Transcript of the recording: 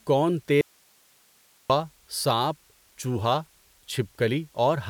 کون تیز کچھوُا، سانپ، چوہا، چھپکلی اور